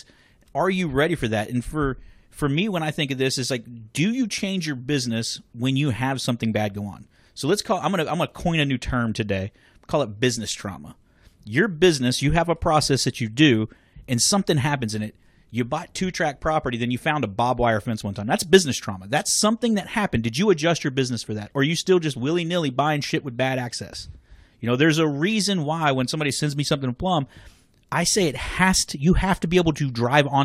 are you ready for that? And for for me when I think of this is like, do you change your business when you have something bad go on? So let's call I'm gonna I'm gonna coin a new term today. Call it business trauma. Your business, you have a process that you do, and something happens in it. You bought two track property, then you found a bob wire fence one time. That's business trauma. That's something that happened. Did you adjust your business for that? Or are you still just willy nilly buying shit with bad access? You know, there's a reason why when somebody sends me something to plumb, I say it has to, you have to be able to drive onto